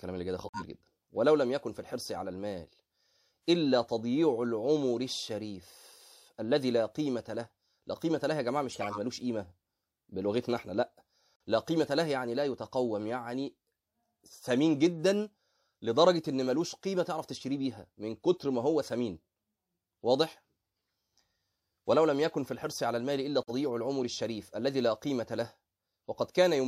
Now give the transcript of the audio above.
الكلام اللي جاي ده خطير جدا ولو لم يكن في الحرص على المال إلا تضييع العمر الشريف الذي لا قيمة له لا قيمة له يا جماعة مش يعني ملوش قيمة بلغتنا احنا لا لا قيمة له يعني لا يتقوم يعني ثمين جدا لدرجة إن ملوش قيمة تعرف تشتري بيها من كتر ما هو ثمين واضح؟ ولو لم يكن في الحرص على المال إلا تضييع العمر الشريف الذي لا قيمة له وقد كان